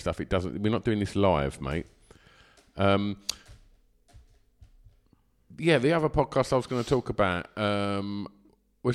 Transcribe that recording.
stuff, it doesn't. We're not doing this live, mate. Um, yeah, the other podcast I was going to talk about um, was